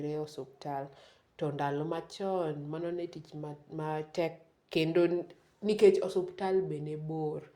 e osuptal. To ndalo machon mano me tich matek kendo nikech bende osuptal ne mabor.